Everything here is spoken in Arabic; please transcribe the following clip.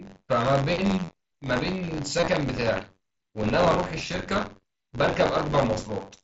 فما بين ما بين السكن بتاعي وان انا اروح الشركه بركب اربع مواصلات